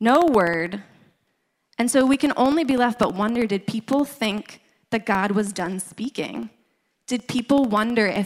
no word. And so we can only be left but wonder did people think that God was done speaking? Did people wonder if